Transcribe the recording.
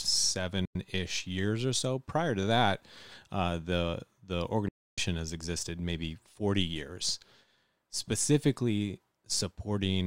seven ish years or so. Prior to that, uh, the the organization has existed maybe 40 years, specifically supporting